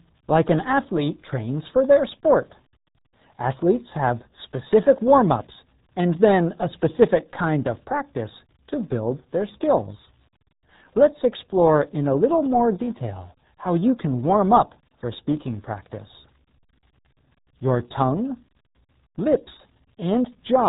like an athlete trains for their sport. Athletes have specific warm-ups and then a specific kind of practice to build their skills. Let's explore in a little more detail how you can warm up for speaking practice. Your tongue, lips, and jaw